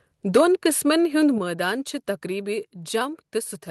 دو٘ن قٕسمن ہند مٲدٲن چھے٘ تقریبہٕ ، جم٘پ تہٕ سُتھر٘۔